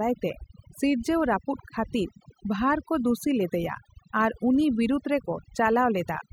ᱫᱟᱨᱟᱭ ᱛᱮ ᱥᱤᱨᱡᱟᱹᱣ ᱨᱟᱹᱯᱩᱫ ᱠᱟᱷᱟᱹᱛᱤᱨ ᱵᱷᱟᱨᱚ ᱠᱚ ᱫᱩᱥᱤ ᱞᱮᱫᱮᱭᱟ ᱟᱨ ᱩᱱᱤ ᱵᱤᱨᱩᱫ ᱨᱮᱠᱚ ᱪᱟᱞᱟᱣ ᱞᱮᱫᱟ ᱾